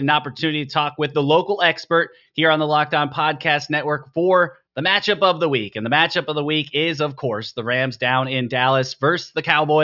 an opportunity to talk with the local expert here on the Locked On Podcast Network for the matchup of the week. And the matchup of the week is, of course, the Rams down in Dallas versus the Cowboys.